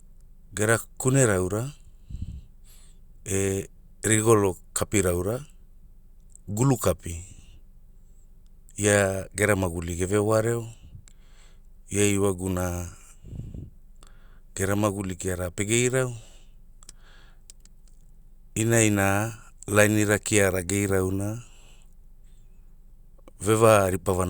gera kunera aora e rigolo kapira aura, gulu kapi, ia, gera maguli ge ve ware o, ia ewagumuna, gera maguli kiara pege ma irau, inaina, laenira kiara ge irauna, ve veripa